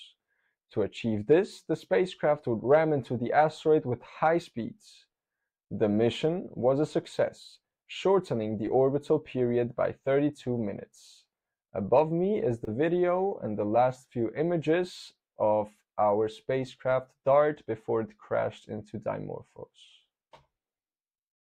To achieve this, the spacecraft would ram into the asteroid with high speeds. The mission was a success, shortening the orbital period by 32 minutes. Above me is the video and the last few images of our spacecraft DART before it crashed into Dimorphos.